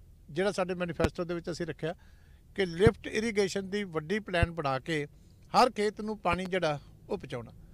ਜਿਹੜਾ ਸਾਡੇ ਮੈਨੀਫੈਸਟੋ ਦੇ ਵਿੱਚ ਅਸੀਂ ਰੱਖਿਆ ਕਿ ਲਿਫਟ ਇਰੀਗੇਸ਼ਨ ਦੀ ਵੱਡੀ ਪਲਾਨ ਬਣਾ ਕੇ ਹਰ ਖੇਤ ਨੂੰ ਪਾਣੀ ਜਿਹੜਾ ਉਹ ਪਹੁੰਚਾਉਣਾ